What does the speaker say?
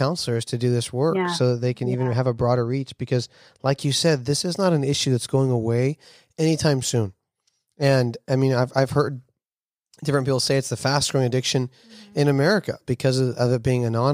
counselors to do this work yeah. so that they can yeah. even have a broader reach because like you said this is not an issue that's going away anytime soon and i mean i've, I've heard different people say it's the fast growing addiction mm-hmm. in America because of, of, it being